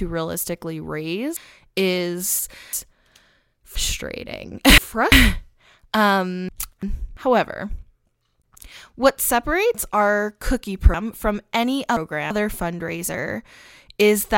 realistically raise is frustrating. um, however, what separates our cookie program from any other fundraiser is